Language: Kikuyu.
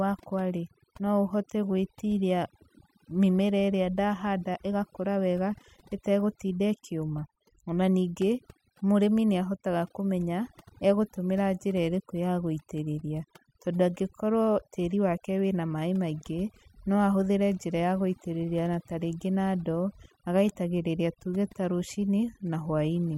wakwa rĩ, no ũhote gwĩtiria mĩmera ĩrĩa ndahanda ĩgakũra wega ĩtegũtinda ĩkĩũma? Ona ningĩ, mũrĩmi nĩ ahotaga kũmenya, egũtũmĩra njĩra ĩrĩkũ ya gũitĩrĩria. Tondũ angĩkorwo tĩri wake wĩna maĩ maingĩ, no ahũthĩre njĩra ya gũitĩrĩria na tarĩngĩ na ndoo, agaitagĩrĩria tuge ta rũcinĩ, na hwainĩ.